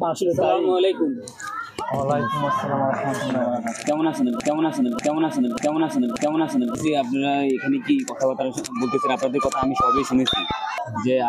আসসালামু আলাইকুম ওয়ালাইকুম আসসালাম কেমন আছেন দেখতেছি আপনারা এখানে কি কথাবার্তা বলতেছেন আপনাদের কথা আমি সবই শুনেছি যে